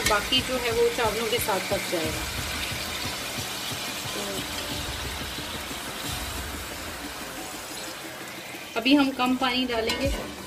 बाकी जो है वो चावलों के साथ पक जाएगा तो अभी हम कम पानी डालेंगे